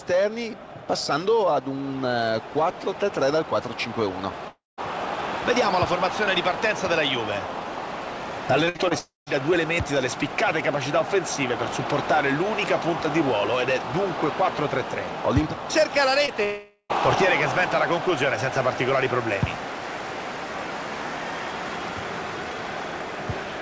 esterni passando ad un 4-3-3 eh, dal 4-5-1. Vediamo la formazione di partenza della Juve. L'allenatore si due elementi dalle spiccate capacità offensive per supportare l'unica punta di ruolo ed è dunque 4-3-3. Cerca la rete! Portiere che sventa la conclusione senza particolari problemi.